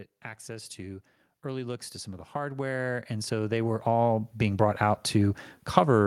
access to early looks to some of the hardware. And so they were all being brought out to cover